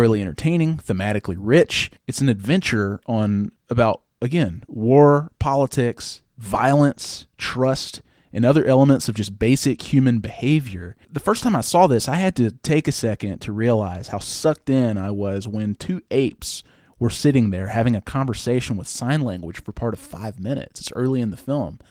entertaining, thematically rich. It's an adventure on about again, war, politics, violence, trust, and other elements of just basic human behavior. The first time I saw this, I had to take a second to realize how sucked in I was when two apes were sitting there having a conversation with sign language for part of five minutes. It's early in the film.